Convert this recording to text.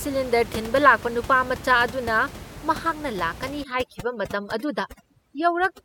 cylinder ꯊꯤꯟꯕ ꯂꯥꯛꯄ ꯅꯨꯄꯥ ꯃꯆꯥ ꯑꯗꯨꯅ ꯃꯍꯥꯛꯅ ꯂꯥꯛꯀꯅꯤ ꯍꯥꯏꯈꯤꯕ ꯃꯇꯝ ꯑꯗꯨꯗ